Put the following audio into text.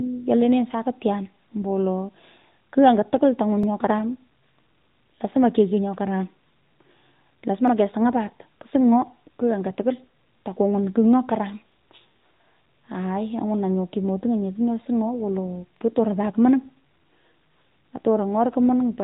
yolenenyi. Sakityan wolo kigh anga tukwol tangwon nyo karam lasma keichu nyo karam, lasma kesung'a pat, kusung'oo takungwun kigh nyo karam. Aai angwunan nyu, kimoting’enye kigh nyo sung’oo kyotoron pat kumonung, atoron ny’or kumnung